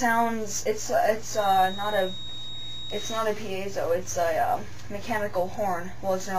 sounds, it's, it's, uh, not a it's not a piezo, it's a uh, mechanical horn. Well, it's an